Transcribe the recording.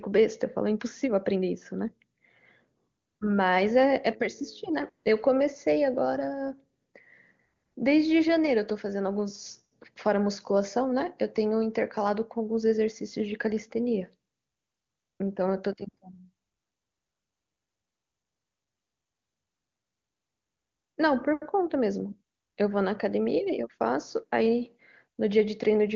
besta, eu falo, é impossível aprender isso, né? Mas é, é persistir, né? Eu comecei agora... Desde janeiro eu tô fazendo alguns, fora musculação, né? Eu tenho intercalado com alguns exercícios de calistenia. Então eu tô tentando. Não, por conta mesmo. Eu vou na academia e eu faço. Aí no dia de treino de